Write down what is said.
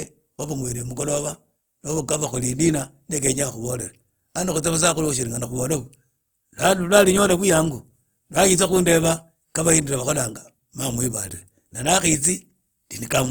babwere mukholoba bakholi ndina ndio khenya akhubolele aah na basakhulu bashiringana lwa alinyola bwiyangu lwa alitsa khu ndeba kha bahindira ma mwibale na atitsi ndenyekha